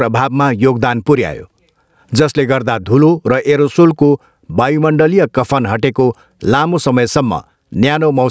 प्रभावमा योगदान पुर्यायो, जसले गर्दा धुलो र एरोसोलको वायुमण्डलीय कफन हटेको लामो समयसम्म न्यानो